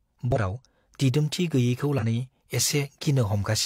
हाथाइफोराव दिदोमथि गैयैखौ लानानै एसे गिनो हमगासिनो।